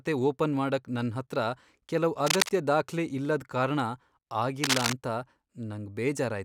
Open ಮಾಡಕ್ ನನ್ ಹತ್ರ ಕೆಲವ್ ಅಗತ್ಯ ದಾಖ್ಲೆ ಇಲ್ಲದ್ ಕಾರಣ ಆಗಿಲ್ಲ ಅಂತ ನಂಗ್ ಬೇಜಾರಾಯ್ತು.